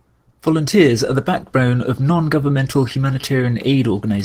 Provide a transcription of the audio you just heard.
Volunteers are the backbone of non-governmental humanitarian aid